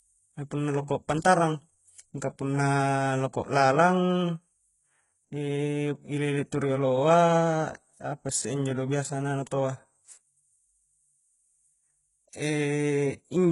punna loko pantarang, mingka punna loko' lalang ile-ile tu rioloa apasse injo do biasa na anu taua injo